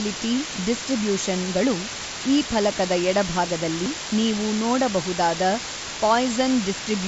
distribution ಗಳು ಈ ಫಲಕದ ಎಡಭಾಗದಲ್ಲಿ ನೀವು ನೋಡಬಹುದಾದ ಪಾಯ್ಸನ್ ಡಿಸ್ಟ್ರಿಬ್ಯೂಶನ್